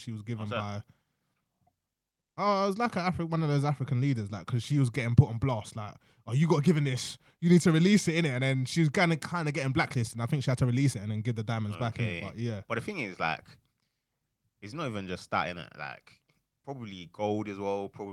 she was given by. Oh, it was like Afri- one of those African leaders, like because she was getting put on blast. Like, oh, you got given this, you need to release it in it, and then she was kind of kind of getting blacklisted. And I think she had to release it and then give the diamonds okay. back in. But yeah, but the thing is, like, it's not even just that in it. Like, probably gold as well.